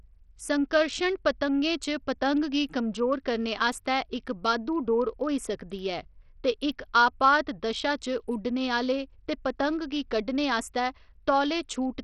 संकर्शण पतंगें च पतंग गी कमजोर करने आस्तै इक बाद्धू डोर होई सकदी ऐ ते इक आपात दशा च उड्डने आह्‌‌‌ले ते पतंग गी कढ़ने आस्तै तौले छूट